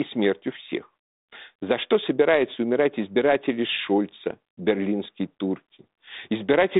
смертью всех. За что собираются умирать избиратели Шольца, берлинские турки, избиратели